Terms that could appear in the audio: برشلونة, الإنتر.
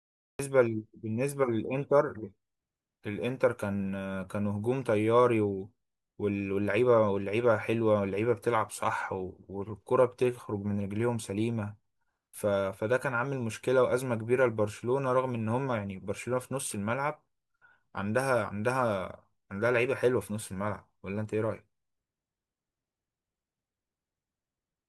بالنسبة ل... بالنسبة للإنتر الإنتر كان كانوا هجوم طياري و... وال- واللعيبة واللعيبة حلوة واللعيبة بتلعب صح و... والكرة بتخرج من رجليهم سليمة ف... فده كان عامل مشكلة وأزمة كبيرة لبرشلونة رغم إن هم يعني برشلونة في نص الملعب عندها عندها عندها لعيبة حلوة في نص الملعب ولا أنت إيه رأيك؟